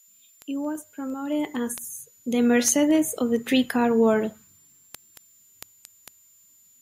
It was promoted as "the Mercedes of the tri-car world".